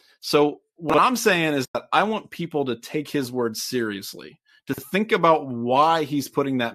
so what i'm saying is that i want people to take his words seriously to think about why he's putting that